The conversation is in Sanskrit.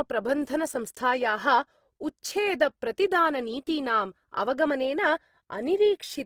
कार्यक्रमप्रबन्धनसंस्थायाः उच्छेदप्रतिदाननीतीनाम् अवगमनेन